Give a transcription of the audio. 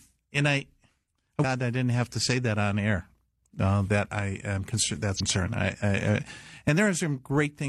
and I I God I didn't have to say that on air uh, that I am concerned. That's concern. I, I, I, and there are some great things